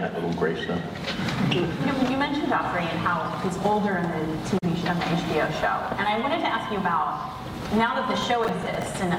that little grace note. You, you mentioned Joffrey and how he's older in the TV show, in the HBO show, and I wanted to ask you about now that the show exists, and